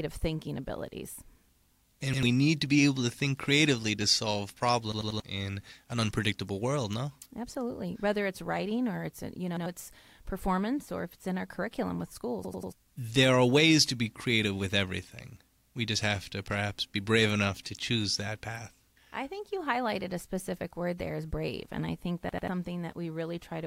thinking abilities. And we need to be able to think creatively to solve problems in an unpredictable world, no? Absolutely. Whether it's writing or it's you know it's performance or if it's in our curriculum with schools. There are ways to be creative with everything. We just have to perhaps be brave enough to choose that path. I think you highlighted a specific word there is brave. And I think that's something that we really try to